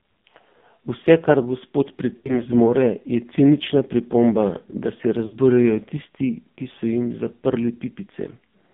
Vse, kar gospod pri zmore, je cinična pripomba, da se razburjajo tisti, ki so jim zaprli pipice.